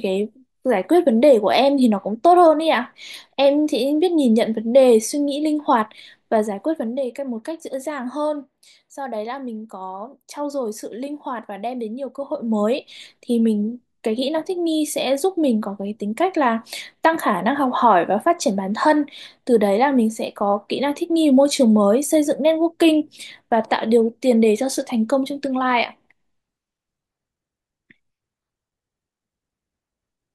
cái giải quyết vấn đề của em thì nó cũng tốt hơn ý ạ. Em thì biết nhìn nhận vấn đề, suy nghĩ linh hoạt và giải quyết vấn đề cách một cách dễ dàng hơn. Sau đấy là mình có trau dồi sự linh hoạt và đem đến nhiều cơ hội mới thì mình cái kỹ năng thích nghi sẽ giúp mình có cái tính cách là tăng khả năng học hỏi và phát triển bản thân. Từ đấy là mình sẽ có kỹ năng thích nghi với môi trường mới, xây dựng networking và tạo điều tiền đề cho sự thành công trong tương lai ạ.